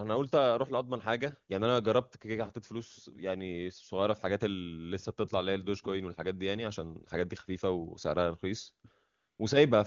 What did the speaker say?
انا قلت اروح لاضمن حاجه يعني انا جربت كده كده حطيت فلوس يعني صغيره في حاجات اللي لسه بتطلع اللي هي الدوج كوين والحاجات دي يعني عشان الحاجات دي خفيفه وسعرها رخيص وسايبها في